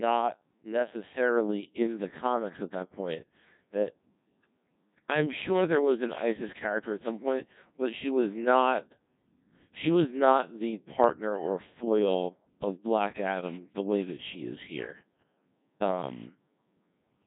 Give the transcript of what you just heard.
not necessarily in the comics at that point. That I'm sure there was an ISIS character at some point, but she was not she was not the partner or foil of Black Adam the way that she is here. Um,